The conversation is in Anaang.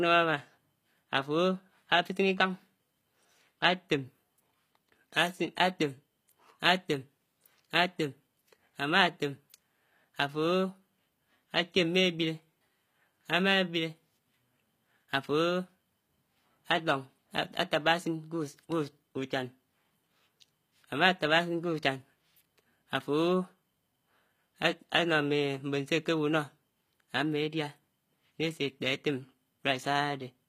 àmà àfò àsin mmè ábíèrè ámábièrè àfò álòng átákpà ásin kè uchàn ámátákpà àchin k'ichán àfò áno mmè mbòn sè àkèbu nó ámmò èdiá ná èsè ènàm ètèm rice ádèdè èlu èti uwèm énám sè ulòng ábò ná ènám ènám sè ufòk ábási ébò nó ènám énàm sè ábiò ábò nó ènám so mmèmá ágwò ásikókè uwèm kè ákpá ákpán ákpa.